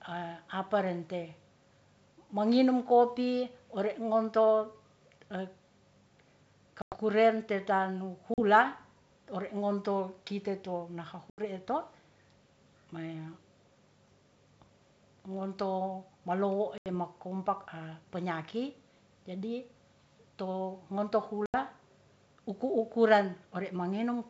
apa ren te manginum kopi ore ngonto kakuren te tan hula ore ngonto kite to nahahure to. Ngonto malowoe, ma kompak penyaki, jadi to ngonto hula uku ukuran ore manginung